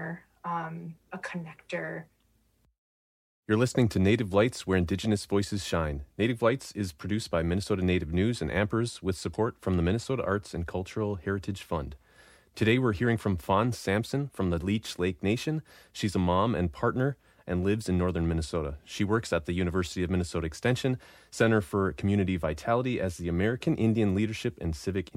um, a connector. You're listening to Native Lights, where Indigenous voices shine. Native Lights is produced by Minnesota Native News and Ampers with support from the Minnesota Arts and Cultural Heritage Fund. Today we're hearing from Fawn Sampson from the Leech Lake Nation. She's a mom and partner and lives in northern Minnesota. She works at the University of Minnesota Extension Center for Community Vitality as the American Indian Leadership and Civic